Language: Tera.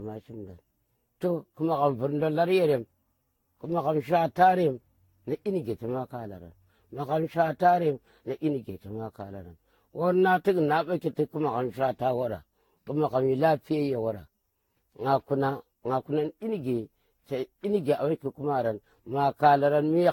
a shimdan to tu magham vur ndola yerem, tu magham shwatarem nu inuke chema kalaran magham shwatarem nu inuke chema kalaran wara na tik na mbaki tu nmagham shwata wara tu magham shi lafiye ye wara nga kuna nga kuna, ni inuke amma kiku maran nga kalaran me